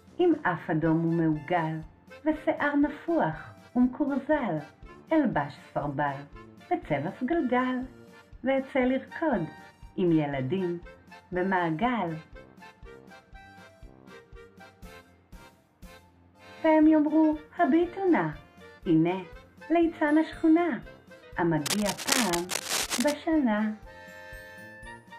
עם אף אדום ומעוגל, ושיער נפוח ומקורזל, אלבש סרבל, וצבע סגלגל, ואצא לרקוד עם ילדים במעגל. והם יאמרו, הביטו נא, הנה, ליצן השכונה. המגיע פעם בשנה.